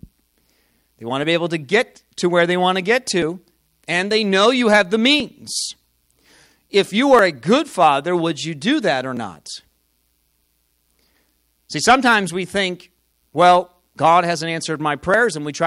They want to be able to get to where they want to get to, and they know you have the means. If you are a good father, would you do that or not? See, sometimes we think, well, God hasn't answered my prayers, and we try